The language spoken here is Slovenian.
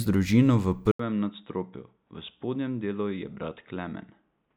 z družino v prvem nadstropju, v spodnjem delu je brat Klemen.